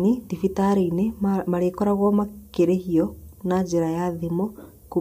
thibitarĩinĩ marĩkoragwo makĩrĩhwo na njĩra ya thimu kuma